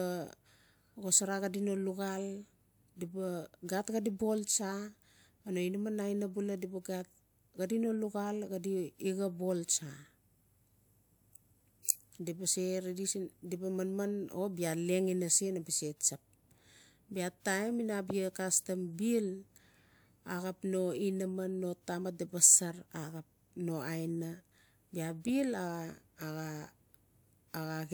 xosara xaa di no luxal di ba xat axaa di bol tsa malen no inaman aina bula di ba xat xaa di no luxal xaa di ixaa boltsa di ba se redi sin id ba manman o bia leng ina se na baa tsap otaim ina castam bill axp no inaman famat di ba sar axap no aina bia bill xaa